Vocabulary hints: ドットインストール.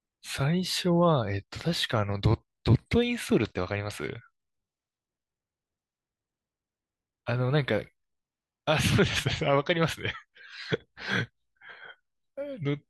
最初は、えっと、確かあの、ド、ドットインストールってわかりますあの、なんか、あ、そうです。あ、わかりますね。ドッ